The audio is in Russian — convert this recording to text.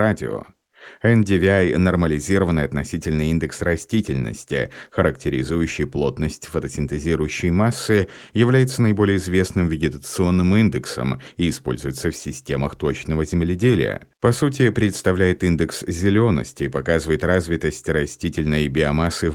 Агрорадио. NDVI – нормализированный относительный индекс растительности, характеризующий плотность фотосинтезирующей массы, является наиболее известным вегетационным индексом и используется в системах точного земледелия. По сути, представляет индекс зелености, показывает развитость растительной биомассы в